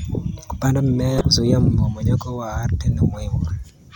Kupanda mimea ya kuzuia mmomonyoko wa ardhi ni muhimu.